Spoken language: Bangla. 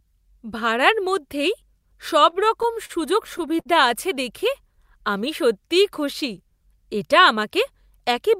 ভাড়ার মধ্যেই সবরকম সুযোগ সুবিধা আছে দেখে আমি সত্যি খুশি। এটা আমাকে একেবারে